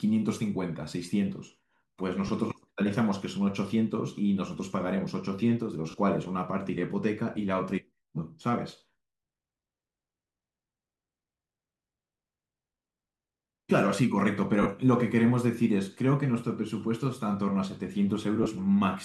quinientos cincuenta seiscientos Pues nosotros realizamos que son 800 y nosotros pagaremos ochocientos de los cuales una parte irá a hipoteca y la otra, no, ¿sabes? Claro, sí, correcto, pero lo que queremos decir es, creo que nuestro presupuesto está en torno a 700 euros máximo.